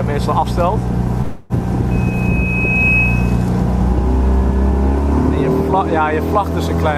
meestal afstelt. je, vla, ja, je vlacht dus een klein